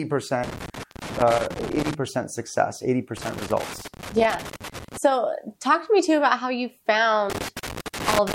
80%, uh, 80% success, 80% results? Yeah. So talk to me too about how you found all of